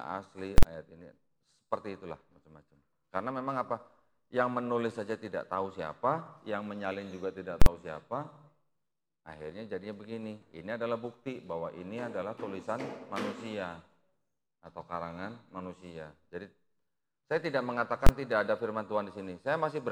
asli, ayat ini seperti itulah macam-macam. Karena memang apa? Yang menulis saja tidak tahu siapa, yang menyalin juga tidak tahu siapa. Akhirnya jadinya begini. Ini adalah bukti bahwa ini adalah tulisan manusia atau karangan manusia. Jadi saya tidak mengatakan tidak ada firman Tuhan di sini. Saya masih